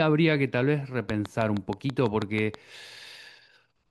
habría que tal vez repensar un poquito porque,